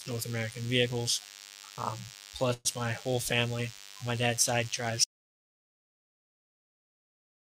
North American vehicles. Um, plus, my whole family on my dad's side drives